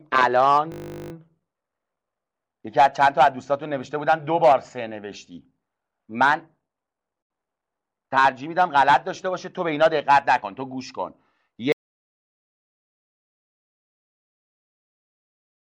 الان یکی از چند تا از دوستاتون نوشته بودن دو بار سه نوشتی من ترجیح میدم غلط داشته باشه تو به اینا دقت نکن تو گوش کن یک